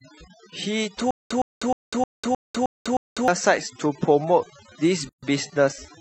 he too sites to promote this business